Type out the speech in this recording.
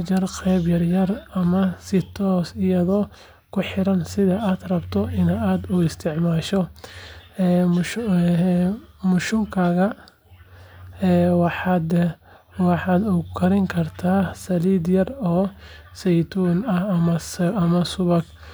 jar qaybo yaryar ama si toosan iyadoo ku xiran sida aad rabto in aad u isticmaasho. Mushungada waxaad ku karin kartaa saliid yar oo saytuun ah ama subag,